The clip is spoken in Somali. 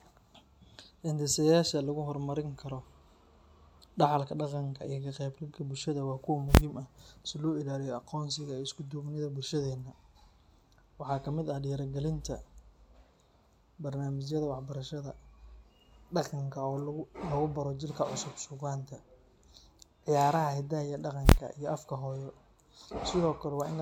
Hindisayaasha lagu horumarin karo dhaxalka dhaqanka iyo ka qeybgalka bulshada waa kuwo muhiim ah si loo ilaaliyo aqoonsiga iyo isku duubnida bulshadeena. Waxaa ka mid ah dhiirrigelinta barnaamijyada waxbarashada dhaqanka oo lagu baro jiilka cusub suugaanta, ciyaaraha hidaha iyo dhaqanka, iyo afka hooyo. Sidoo kale, waa in